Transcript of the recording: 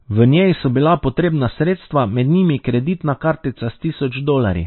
V njej so bila potrebna sredstva, med njimi kreditna kartica s tisoč dolarji.